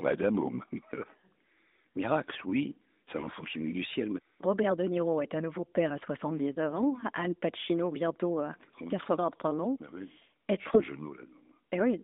Madame Homme. Miracle, oui, ça fonctionne du ciel. Robert De Niro est un nouveau père à 79 ans, Al Pacino bientôt à 83 ans. Ben être... Et eh